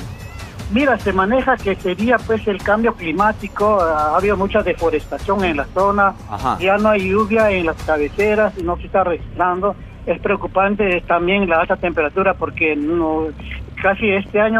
Mira, se maneja que sería pues el cambio climático, ha habido mucha deforestación en la zona, ya no hay lluvia en las cabeceras, no se está registrando. Es preocupante también la alta temperatura porque no, casi este año,